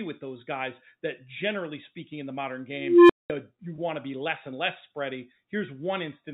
with those guys that generally speaking in the modern game, you, you want to be less and less spready. Here's one instance